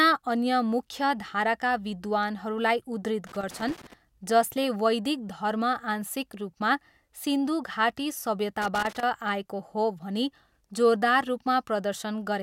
अन्य मुख्यधाराका विद्वानहरूलाई उद्धृत गर्छन् जसले वैदिक धर्म आंशिक रूपमा सिन्धु घाटी सभ्यताबाट आएको हो भनी जोरदार रूपमा प्रदर्शन